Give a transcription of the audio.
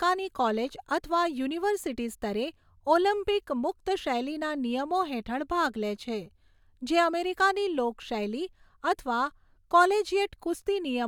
college અથવા university સ્તરે Olympic મુક્તશૈલીના નિયમો હેઠળ ભાગ લે છે, જે અમેરિકાની લોક શૈલી અથવા કોલેજિયેટ કુસ્તી નિયમો